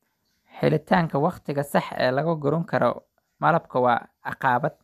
Helitaanka wakhtiga saxda ah ee lagu guran karo malabka waa caqabad.